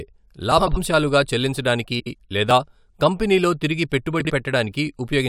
లాభాంశాలుగా చెల్లించడానికి లేదా కంపెనీలో తిరిగి పెట్టుబడి పెట్టడానికి